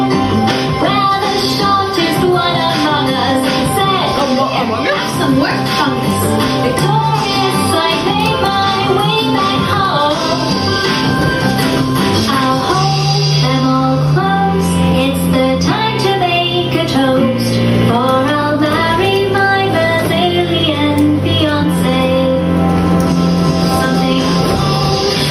Congress said, have some work from this.